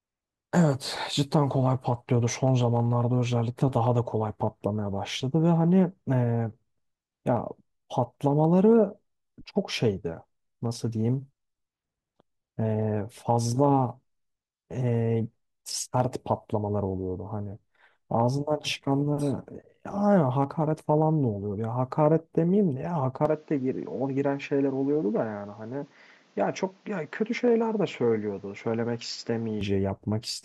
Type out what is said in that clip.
Evet, cidden kolay patlıyordu. Son zamanlarda özellikle daha da kolay patlamaya başladı ve hani e, ya patlamaları çok şeydi. Nasıl diyeyim? E, fazla e, sert patlamalar oluyordu hani. Ağzından çıkanları ya aynen hakaret falan da oluyor. Ya hakaret demeyeyim de ya hakaret de gir, o giren şeyler oluyordu da yani hani ya çok ya kötü şeyler de söylüyordu. Söylemek istemeyeceği, yapmak